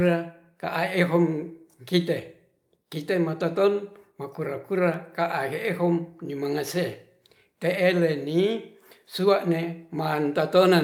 ka'a ehong kite mataton makura-kura ka'a ehong nimangase te'e lenni sua'ne manta tonan